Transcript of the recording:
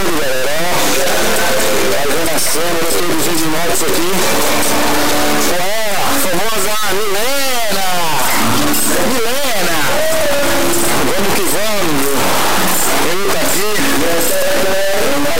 galera, ó. Vai vendo a cena, eletrodozinho de inox aqui. Com ela, famosa Milena. Milena. Vamos que vamos, viu? e outra aqui na